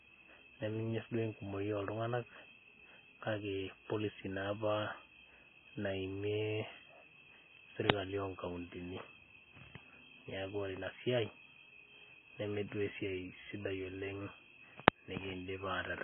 nemenyorr duo enkumoki oltung'anak kake policy naapa naimie sirkali onkauntini niaku ore ina siai neme duo esiai sidai oleng nikindim aterrep.